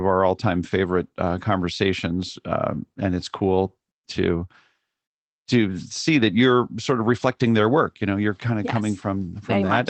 of our all time favorite uh, conversations, um, and it's cool to to see that you're sort of reflecting their work. You know, you're kind of yes, coming from from that,